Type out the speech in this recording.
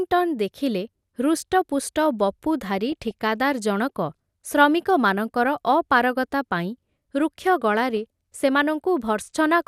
ଦେଖିଲେ ହୃଷ୍ଟପୁଷ୍ଟ ବପୁଧାରୀ ଠିକାଦାର୍ ଜଣକ ଶ୍ରମିକମାନଙ୍କର ଅପାରଗତା ପାଇଁ ରୁକ୍ଷ ଗଳାରେ ସେମାନଙ୍କୁ ଭର୍ତ୍ସନା